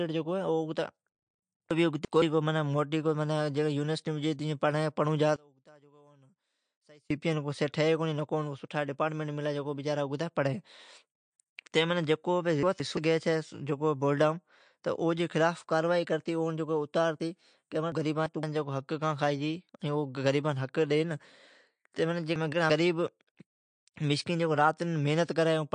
اون اگتی پڑھون جا تو او جی سی پی این ٹھی کونی، ائین نا اون کو سٹھا ڈپارٹمینٹ ملی جکو اون اگتی پڑ سگھی۔ ائین جکو بورڈام رشوت گی چھی او جی خلاف کاروائی کرر کھپی کہ تو غریبا جا حق کا کھئی چھی۔ غریبان اوجا حق ڈین۔ ائین جکو غریب رات ڈن